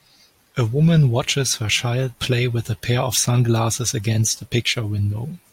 A woman watches her child play with a pair of sunglasses against a picture window.